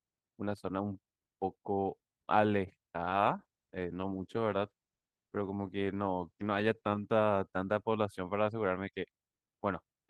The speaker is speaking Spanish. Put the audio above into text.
una zona un poco alejada, eh, no mucho, ¿verdad? Pero como que no, que no haya tanta, tanta población para asegurarme que, bueno,